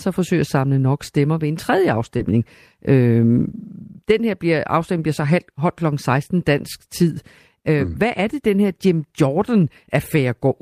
så forsøge at samle nok stemmer ved en tredje afstemning. Øhm, den her bliver, afstemning bliver så halvt holdt kl. 16 dansk tid. Øh, mm. Hvad er det, den her Jim Jordan-affære går